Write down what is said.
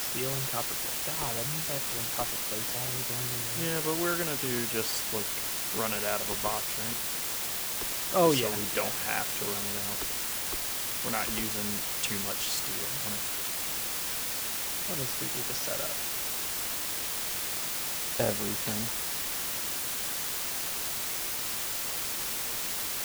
Steel and copper plate. Ah, that means I have to run copper plates all the way down there. Yeah, but we're gonna do just like run it out of a box, right? Oh so yeah. So we don't yeah. have to run it out. We're not using too much steel on it. What else do we need to set up? Everything.